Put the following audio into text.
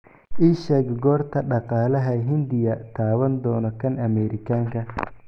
ii sheeg goorta dhaqaalaha Hindiya taaban doono kan Ameerikaanka